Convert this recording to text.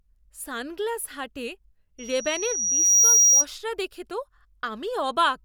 Sunglass হাটে রেব্যানের বিস্তর পসরা দেখে তো আমি অবাক!